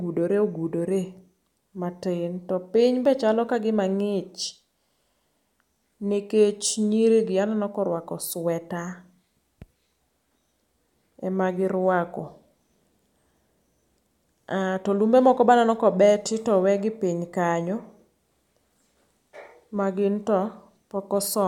ogudore ogudore matin. To piny be chalo kagima ng'ich nikech nyiri gi aneno ka orwako sweta ema girwako. To lumbe moko be aneno kobeti towe gi piny kanyo ma gin to pok osomb